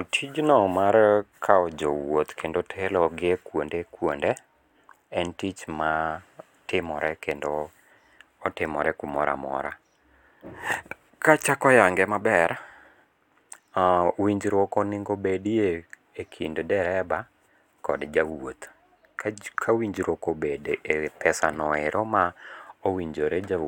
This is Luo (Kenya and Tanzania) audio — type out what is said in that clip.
tijno mar kawo jowuoth kendo telogi e kuonde kuonde en tich matimore kendo otimore kumoro amora. Kachako yange maber ah winjruok onego bedie e kind dereba kod jawuoth, ka winjruok obede e wi pesano ero ma owinjore jawuoth